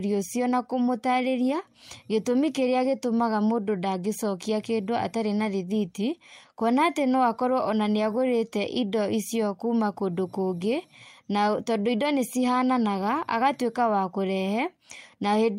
úcio na kũmũtarĩria, gĩtũmi kĩrĩa gĩtũmaga mũndũ ndangĩcokia kĩndũ atarĩ na rithiti, kuona atĩ ona noakorwo nĩagũrĩte indo icio kuma kũndũ kũngĩ, nao tondũ indo nĩcihananaga, agatuĩka wa kũrehe, na hĩndĩ